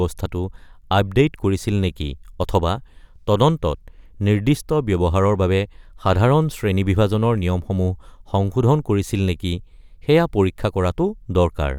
ব্যৱস্থাটো আপডেইট কৰিছিল নেকি অথবা তদন্তত নিৰ্দিষ্ট ব্যৱহাৰৰ বাবে সাধাৰণ শ্ৰেণীবিভাজনৰ নিয়মসমূহ সংশোধন কৰিছিল নেকি সেয়া পৰীক্ষা কৰাটো দৰকাৰ৷